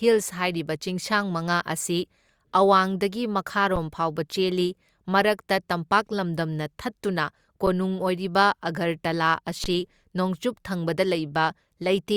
hills ꯍꯥꯢꯔꯤꯕ ꯆꯤꯡꯁꯥꯡ ꯃꯉꯥ ꯑꯁꯤ ꯑꯋꯥꯡꯗꯒꯤ ꯃꯈꯥꯔꯣꯝ ꯐꯥꯎꯕ ꯆꯦꯜꯂꯤ, ꯃꯔꯛꯇ ꯇꯝꯄꯥꯛ ꯂꯃꯗꯝꯅ ꯊꯠꯇꯨꯅ ꯀꯣꯅꯨꯡ ꯑꯣꯏꯔꯤꯕ ꯑꯒꯔꯇꯂꯥ ꯑꯁꯤ ꯅꯣꯡꯆꯨꯞ ꯊꯪꯕꯗ ꯂꯩꯕ ꯂꯩꯇꯦꯝ